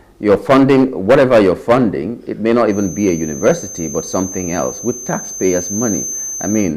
you're funding, whatever you're funding, it may not even be a university, but something else, with taxpayers' money. I mean,